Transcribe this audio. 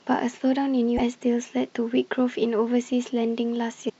but A slowdown in U S deals led to weak growth in overseas lending last